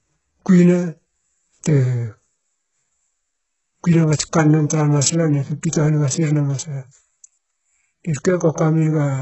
kuine bei nats kannan tra masla ne pipito hanges na masla. irke ko kamenga